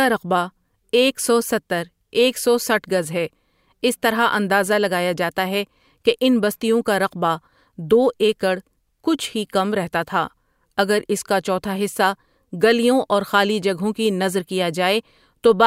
رقبہ ایک سو ستہر ایک سو سٹھ گز ہے اس طرح اندازہ لگایا جاتا ہے کہ ان بستیوں کا رقبہ دو ایکڑ کچھ ہی کم رہتا تھا اگر اس کا چوتھا حصہ گلیوں اور خالی جگہوں کی نذر کیا جائے تو